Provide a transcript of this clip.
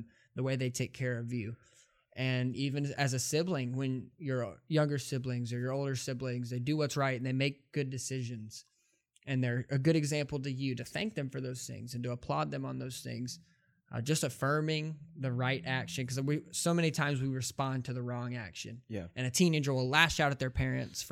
the way they take care of you. And even as a sibling, when your younger siblings or your older siblings, they do what's right and they make good decisions and they're a good example to you to thank them for those things and to applaud them on those things uh, just affirming the right action because we so many times we respond to the wrong action. Yeah. And a teenager will lash out at their parents for